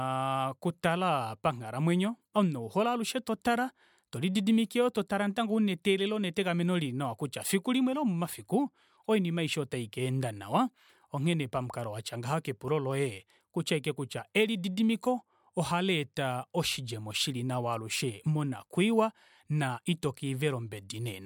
naa okutala panghalamwenyo, omunhu ouhole alushe totala tolididimikeyo totala natango una eteelelo netegameno lili nawa kutya fikulimwe lomomafiku oinima aishe ota ikaenda nawa onghene pamukalo watya ngaha kepulo loye okutya aike kutya elididimiko ohaleeta oshidjemo shili nawa alushe monakwiiwa naa ito kelivela ombedi